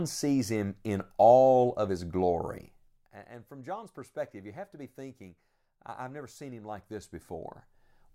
sees him in all of his glory. And from John's perspective, you have to be thinking, I've never seen him like this before.